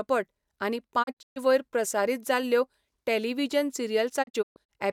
चित्रपट आनी पांचशीं वयर प्रसारीत जाल्ल्यो टॅलिव्हिजन सिरियल्साच्यो